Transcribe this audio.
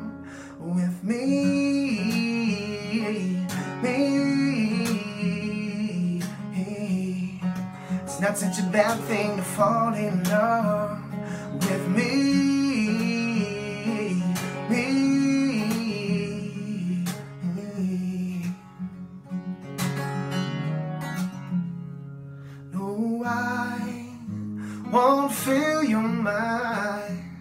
with me. Me. not such a bad thing to fall in love with me. Me. No, I won't fill your mind.